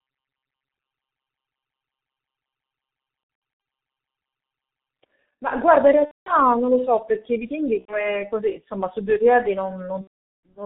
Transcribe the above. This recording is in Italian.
Ma guarda, in realtà non lo so, perché i vichinghi come così, insomma, su due piedi non, non-